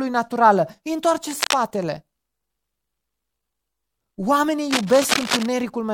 lui naturală, îi întoarce spatele. Oamenii iubesc întunericul mai